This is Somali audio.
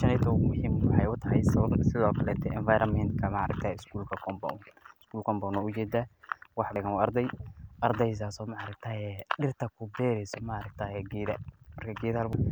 muhiim waxaa utahay sababa badan, sido kale iskuulka compound waa ujeeda, waxa taagan waa ardeey, ardeeydaas oo beereyso geeda, marka geedaha